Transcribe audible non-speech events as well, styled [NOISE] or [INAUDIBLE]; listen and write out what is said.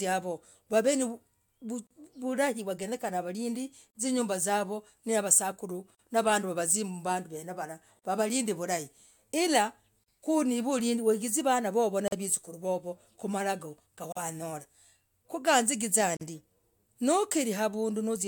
viao. wavenivulai yenyeka wave navulai yenyekah walind [HESITATION] vasukuru wavooh. hawalinde vulai hilah! Hugizevanaa vovoo navandii kugagizirah, ndiii nohkirihavunduu